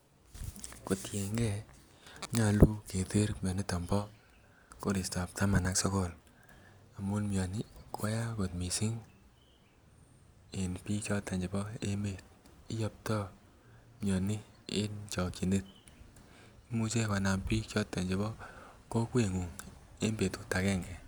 kotiengee nyoluu keter mioniton bo koristab taman ak sogol amun mioni koyaa kot missing en biik choton chebo emet iyopto mioni en chokyinet. Imuche konam biik choton chebo kokwengung en betut angenge